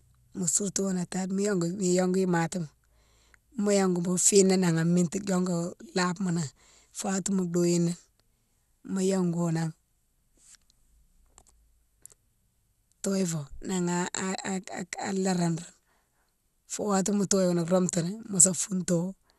mo sourto tade mo yongou iyongou matima, mo yongou mo fina nan an miti diongou labenan fo watima douini mo yongo nan, toye fo nan a larando fou watima ma toyone roumtini mosa founto